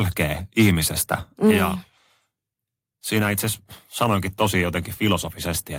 jälkeä ihmisestä. Mm. Ja siinä itse sanoinkin tosi jotenkin filosofisesti,